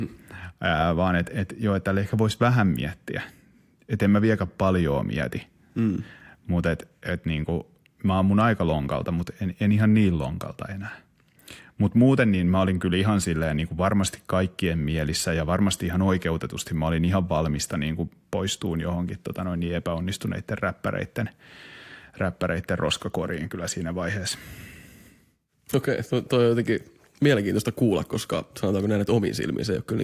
Ää, vaan että et, joo, että ehkä voisi vähän miettiä – et en mä vieka paljon mieti. Mm. Mutta et, et niinku, mä oon mun aika lonkalta, mutta en, en ihan niin lonkalta enää. Mutta muuten niin mä olin kyllä ihan silleen niin kuin varmasti kaikkien mielissä ja varmasti ihan oikeutetusti mä olin ihan valmista niin kuin poistuun johonkin tota noin niin epäonnistuneiden räppäreiden, räppäreiden roskakoriin kyllä siinä vaiheessa. Okei, okay, toi, toi on jotenkin mielenkiintoista kuulla, koska sanotaanko näin, että omiin silmiin se ei ole kyllä niin